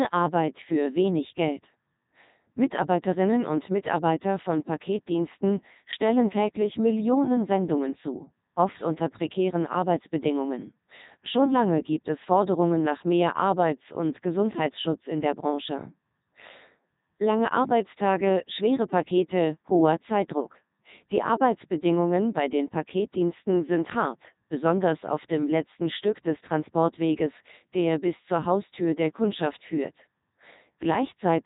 Arbeit für wenig Geld. Mitarbeiterinnen und Mitarbeiter von Paketdiensten stellen täglich Millionen Sendungen zu, oft unter prekären Arbeitsbedingungen. Schon lange gibt es Forderungen nach mehr Arbeits- und Gesundheitsschutz in der Branche. Lange Arbeitstage, schwere Pakete, hoher Zeitdruck. Die Arbeitsbedingungen bei den Paketdiensten sind hart, besonders auf dem letzten Stück des Transportweges, der bis zur Haustür der Kundschaft führt. Gleichzeitig